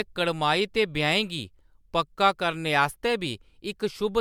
कड़माई ते ब्याहें गी पक्का करने आस्तै बी इक शुभ